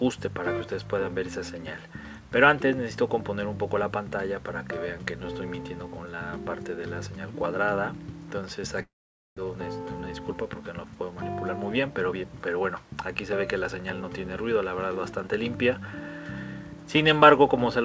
ajuste para que ustedes puedan ver esa señal. Pero antes necesito componer un poco la pantalla para que vean que no estoy mintiendo con la parte de la señal cuadrada. Entonces aquí una, disculpa porque no puedo manipular muy bien, pero pero bueno, aquí se ve que la señal no tiene ruido, la verdad bastante limpia. Sin embargo, como se